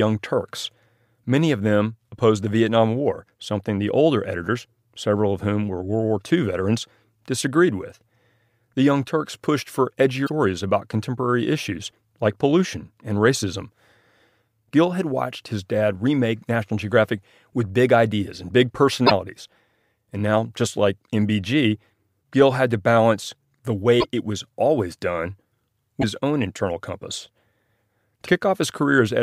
Young Turks. Many of them opposed the Vietnam War, something the older editors several of whom were World War II veterans, disagreed with. The Young Turks pushed for edgier stories about contemporary issues like pollution and racism. Gil had watched his dad remake National Geographic with big ideas and big personalities. And now, just like MBG, Gil had to balance the way it was always done with his own internal compass. To kick off his career as